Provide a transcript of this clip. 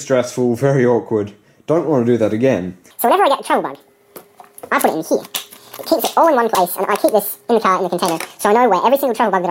stressful, very awkward. Don't want to do that again. So whenever I get a travel bug, I put it in here. It keeps it all in one place, and I keep this in the car, in the container, so I know where every single travel bug that